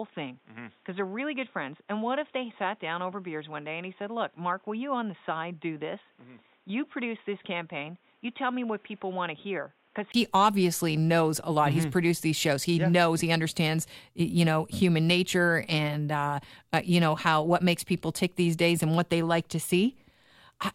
thing, because mm-hmm. they're really good friends. And what if they sat down over beers one day and he said, Look, Mark, will you on the side do this? Mm-hmm. You produce this campaign. You tell me what people want to hear because he obviously knows a lot. Mm-hmm. He's produced these shows. He yeah. knows. He understands. You know, human nature and uh, uh, you know how what makes people tick these days and what they like to see. Uh,